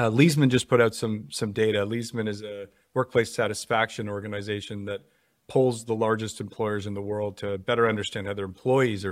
uh, Leesman just put out some, some data. Leesman is a workplace satisfaction organization that polls the largest employers in the world to better understand how their employees are